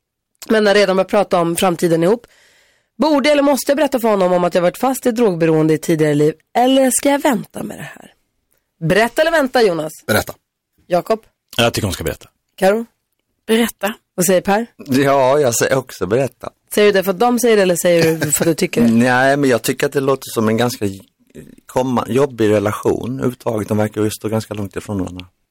Men har redan börjat prata om framtiden ihop. Borde eller måste jag berätta för honom om att jag varit fast i drogberoende i tidigare liv eller ska jag vänta med det här? Berätta eller vänta Jonas? Berätta. Jakob? Jag tycker hon ska berätta. Karo? Berätta. Vad säger Per? Ja, jag säger också berätta. Säger du det för att de säger det eller säger du för att du tycker det? Nej, men jag tycker att det låter som en ganska komma, jobbig relation överhuvudtaget. De verkar ju stå ganska långt ifrån varandra.